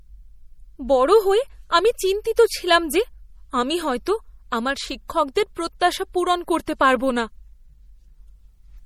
বড় হয়ে আমি চিন্তিত ছিলাম যে, আমি হয়তো আমার শিক্ষকদের প্রত্যাশা পূরণ করতে পারব না।